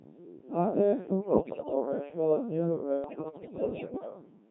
are there food courts or restaurant near Raffles Boulevard